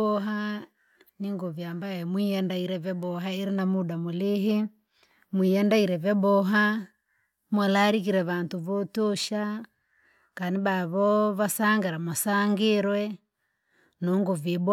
boha, ni nguvi ambayo mwiende eri ve boha irina muda mrehe, mwiendira ve boha. Mwairikire vantu votasha, kanibavova sangara ma sangwire. Nungu viboha